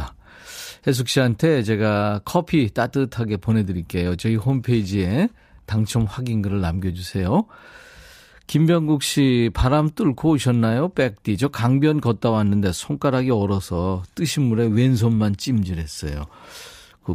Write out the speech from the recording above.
혜숙 씨한테 제가 커피 따뜻하게 보내드릴게요. 저희 홈페이지에 당첨 확인글을 남겨주세요. 김병국 씨, 바람 뚫고 오셨나요? 백디. 저 강변 걷다 왔는데 손가락이 얼어서 뜨신 물에 왼손만 찜질했어요. 그